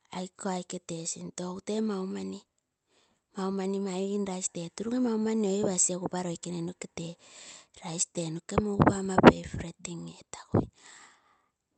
Iko aike tee sinto egu tee maumani, maigim rice tee turuge maumani oipasi, loikene noke tee rice tee nokee muoupa ama favourite etagui.